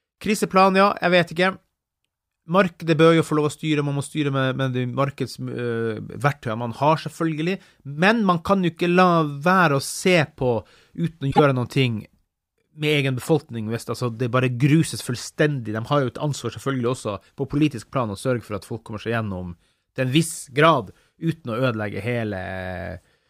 kriseplan, ja. Jeg vet ikke. Markedet bør jo få lov å styre, man må styre med, med de markedsverktøyene eh, man har, selvfølgelig. Men man kan jo ikke la være å se på uten å gjøre noen ting med egen befolkning hvis altså, det bare gruses fullstendig. De har jo et ansvar selvfølgelig også på politisk plan å sørge for at folk kommer seg gjennom til en viss grad uten å ødelegge hele